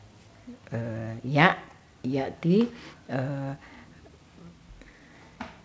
nya iya' ti